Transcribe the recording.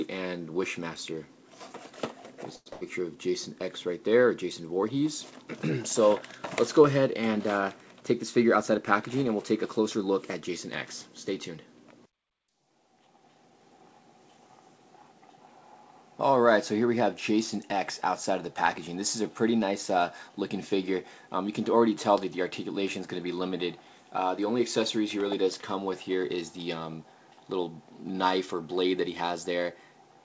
and Wishmaster. There's a picture of Jason X right there, or Jason Voorhees. so let's go ahead and uh, take this figure outside of packaging and we'll take a closer look at Jason X. Stay tuned. Alright, so here we have Jason X outside of the packaging. This is a pretty nice uh, looking figure. Um, you can already tell that the articulation is going to be limited. Uh, the only accessories he really does come with here is the um, little knife or blade that he has there